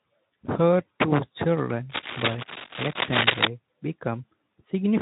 Her two children by Alexandre became